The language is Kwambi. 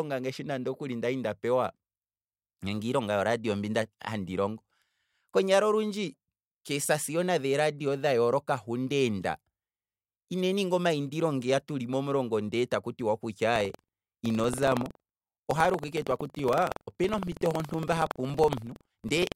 iilonga, ngashi ngaa kwali nda pewa, nenge iilonga yoradio mbi handi longo, konyala olundji kee sasiona dhe radio dheeradio dha yooloka hu ndeenda, ine ninga omayindilo ngeya tulimo omulongo ndee taku tiwa kutya aye, ino zamo, ohaluka ike taku tiwaa opena ompinto yontumba yapumbwa omuntu ndee